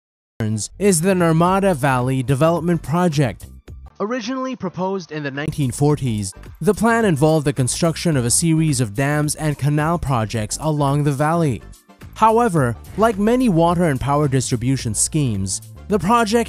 concerns is the Narmada Valley Development Project. Originally proposed in the 1940s, the plan involved the construction of a series of dams and canal projects along the valley. However, like many water and power distribution schemes, the project